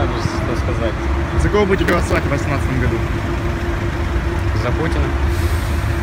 что сказать. За кого будете голосовать в 2018 году? За Путина.